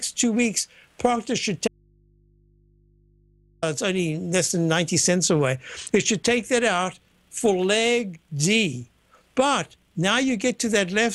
two weeks, Procter should it's only less than 90 cents away. It should take that out for leg D. But now you get to that left